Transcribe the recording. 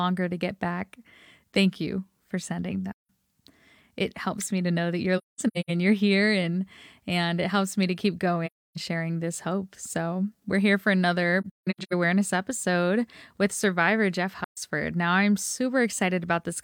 longer to get back, thank you for sending them it helps me to know that you're listening and you're here and and it helps me to keep going sharing this hope. So, we're here for another brain injury awareness episode with survivor Jeff Huxford. Now, I'm super excited about this